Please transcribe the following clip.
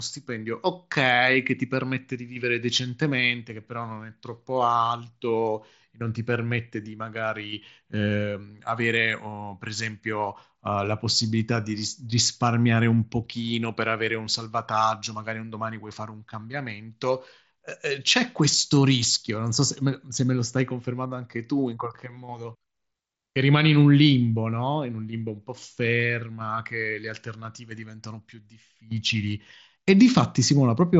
stipendio ok, che ti permette di vivere decentemente, che però non è troppo alto, non ti permette di magari ehm, avere, oh, per esempio, eh, la possibilità di ris- risparmiare un pochino per avere un salvataggio, magari un domani vuoi fare un cambiamento eh, eh, c'è questo rischio, non so se me, se me lo stai confermando anche tu in qualche modo, che rimani in un limbo, no? In un limbo un po' ferma, che le alternative diventano più difficili. E difatti, Simona, proprio